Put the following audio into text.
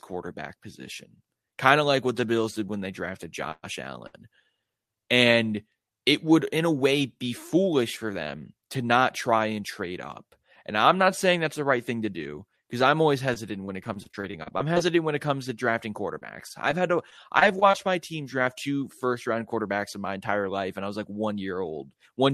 quarterback position. Kind of like what the Bills did when they drafted Josh Allen. And it would, in a way, be foolish for them to not try and trade up. And I'm not saying that's the right thing to do because I'm always hesitant when it comes to trading up. I'm hesitant when it comes to drafting quarterbacks. I've had to, I've watched my team draft two first round quarterbacks in my entire life, and I was like one year old, one